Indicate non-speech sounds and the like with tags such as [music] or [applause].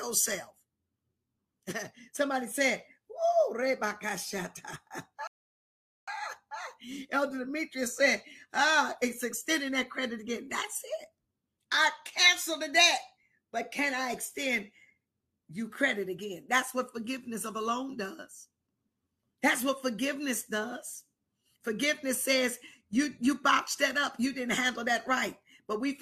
yourself. [laughs] Somebody said, Woo, Rebakashata. [laughs] Elder Demetrius said, ah, it's extending that credit again. That's it. I canceled the debt, but can I extend you credit again? That's what forgiveness of a loan does. That's what forgiveness does. Forgiveness says you you botched that up. You didn't handle that right, but we